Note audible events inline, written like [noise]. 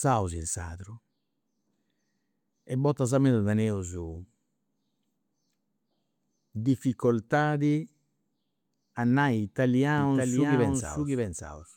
penzaus in sardu, e bortas meda teneus [hesitation] difficoltadi a nai in italianu su chi penzaus.